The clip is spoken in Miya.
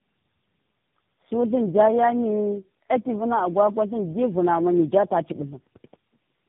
su lum jaya mi activina